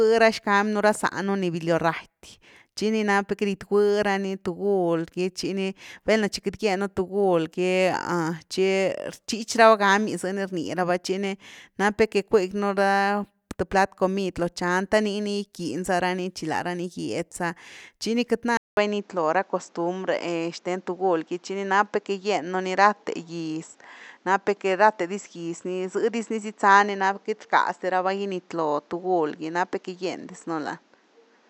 ra xcamy nú ra záh nú ni vil´+o raty, tchi ni nap ni que gied-gui ra ni tugul gy tchi ni, vel’na chi queity gien nú tugul gy tchi rchich ra gamy zë ni rni raba, chi ni nap nú que ckuick nú ra th plat comid lo chán the nii ni gickin zara ni tchi larani gied za, tchi ni queity ná raba ginitloo ra costumbr’e xthen tugul gy tchi ni napnu que giennu ni rathe gyz, nap ni que rathe ra giz ni, zëdys ni sied-zá ni na, queity rckaz di raba ginitloo tugul gy nap nú que gien dis nú lany.